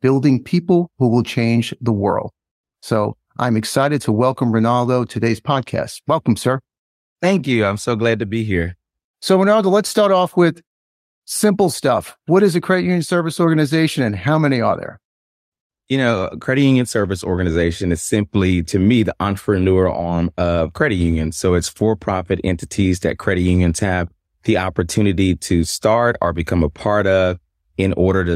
building people who will change the world. So I'm excited to welcome Ronaldo to today's podcast. Welcome, sir. Thank you. I'm so glad to be here. So, Ronaldo, let's start off with simple stuff. What is a credit union service organization and how many are there? You know, a credit union service organization is simply, to me, the entrepreneur arm of credit unions. So it's for profit entities that credit unions have the opportunity to start or become a part of in order to